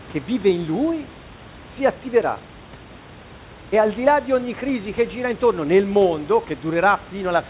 che vive in lui si attiverà. E al di là di ogni crisi che gira intorno nel mondo, che durerà fino alla